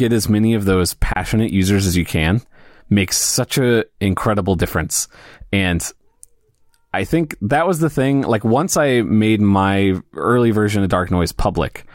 get as many of those passionate users as you can makes such a incredible difference. And I think that was the thing. Like once I made my early version of Dark Noise public